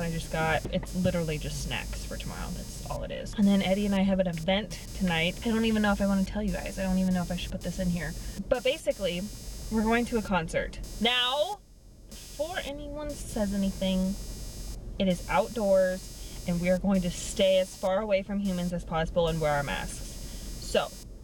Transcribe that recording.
I just got. It's literally just snacks for tomorrow. That's all it is. And then Eddie and I have an event tonight. I don't even know if I want to tell you guys. I don't even know if I should put this in here. But basically, we're going to a concert. Now, before anyone says anything, it is outdoors and we are going to stay as far away from humans as possible and wear our masks. So